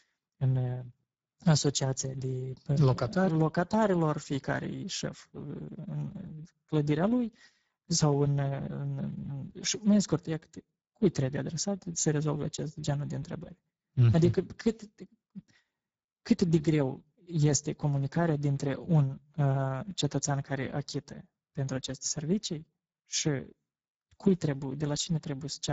în uh, asociația de Locatari. locatarilor, fiecare șef uh, în uh, clădirea lui, sau în... în, în și mai scurt, e cât, cui trebuie adresat să rezolve acest genul de întrebări. Uh-huh. Adică cât, cât de greu este comunicarea dintre un uh, cetățean care achită pentru aceste servicii și cui trebuie, de la cine trebuie să